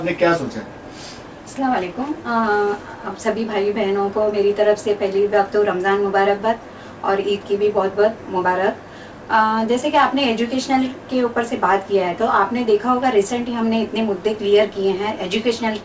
आपने क्या सोचा है वालेकुम आप सभी भाई बहनों को मेरी तरफ से पहली बात तो रमज़ान मुबारकबाद और ईद की भी बहुत बहुत मुबारक जैसे कि आपने एजुकेशनल के ऊपर से बात किया है तो आपने देखा होगा रिसेंटली हमने इतने मुद्दे क्लियर किए हैं एजुकेशनल